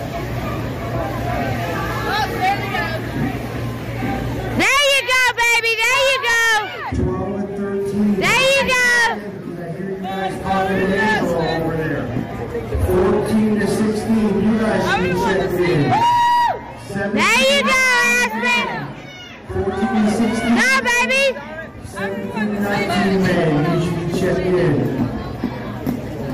Oh, there you go, baby. There you go. There you go. 14 to 16, you guys There you go, Aspen. 14 to 16. baby. 19 May, you should in.